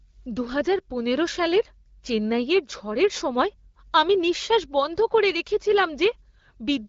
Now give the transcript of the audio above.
দুহাজার পনেরো সালের, চেন্নাইয়ের ঝড়ের সময় আমি নিঃশ্বাস বন্ধ করে রেখেছিলাম যে